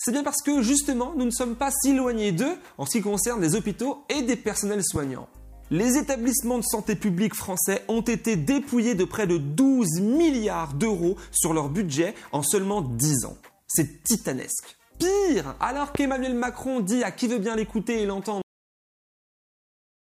c'est bien parce que, justement, nous ne sommes pas si éloignés d'eux en ce qui concerne les hôpitaux et des personnels soignants. Les établissements de santé publique français ont été dépouillés de près de 12 milliards d'euros sur leur budget en seulement 10 ans. C'est titanesque. Pire, alors qu'Emmanuel Macron dit à qui veut bien l'écouter et l'entendre là